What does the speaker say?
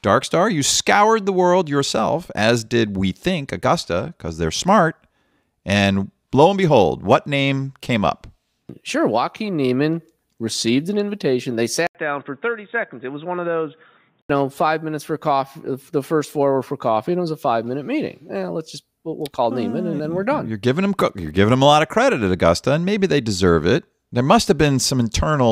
Dark Star, you scoured the world yourself, as did we think Augusta, because they're smart. And lo and behold, what name came up? Sure, Joaquin Niemann received an invitation. They sat down for 30 seconds. It was one of those, you know, five minutes for coffee. The first four were for coffee, and it was a five minute meeting. Eh, let's just we'll, we'll call Niemann, and then uh, we're done. You're giving them you're giving them a lot of credit at Augusta, and maybe they deserve it. There must have been some internal.